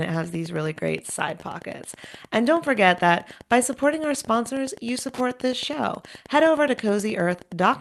it has these really great side pockets. And don't forget that by supporting our sponsors, you support this show. Head over to cozyearth.com,